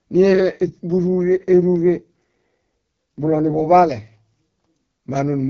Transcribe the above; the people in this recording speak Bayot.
nie- búrure érure bulonuḃuḃaale, manu